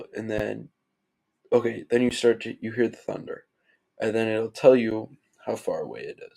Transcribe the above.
and then okay, then you start to you hear the thunder, and then it'll tell you how far away it